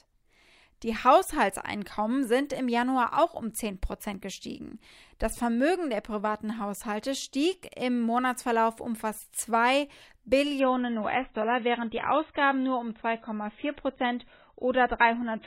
Die Haushaltseinkommen sind im Januar auch um 10 Prozent gestiegen. Das Vermögen der privaten Haushalte stieg im Monatsverlauf um fast 2 Billionen US-Dollar, während die Ausgaben nur um 2,4 Prozent oder 340